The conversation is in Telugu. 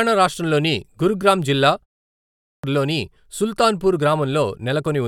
రాష్ట్రంలోని గురుగ్రామ్ జిల్లా, ఫరూఖ్నగర్లోని సుల్తాన్పూర్ గ్రామంలో నెలకొని